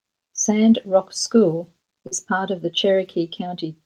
Sand Rock School is part of the Cherokee County